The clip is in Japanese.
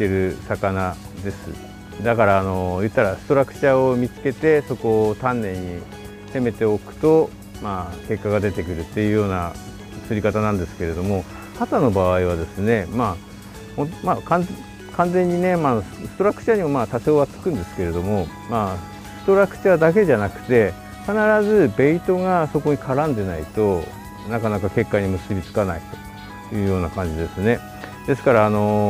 てる魚です。だからあのー、言ったらストラクチャーを見つけてそこを丹念に攻めておくとまあ、結果が出てくるっていうような釣り方なんですけれども肌の場合はですね、まあまあ、完全にね、まあ、ストラクチャーにもまあ多少はつくんですけれども、まあ、ストラクチャーだけじゃなくて必ずベイトがそこに絡んでないとなかなか結果に結びつかないというような感じですねですから、あの